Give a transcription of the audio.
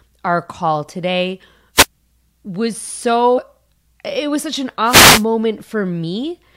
our call today was so, it was such an aha moment for me